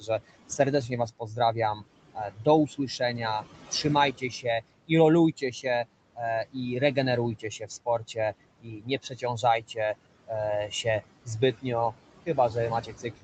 także serdecznie Was pozdrawiam. Eee, do usłyszenia, trzymajcie się i rolujcie się eee, i regenerujcie się w sporcie i nie przeciążajcie się zbytnio chyba że macie cykl